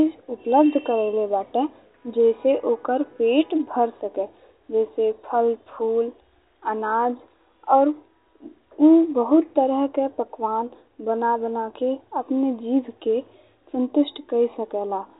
चीज उपलब्ध करइले बाटे जैसे ओकर पेट भर सके जैसे फल, फूल, अनाज अउर ऊ बहुत तरह के पकवान बना बना के अपने जीभ के संतुष्ट कर सकेला।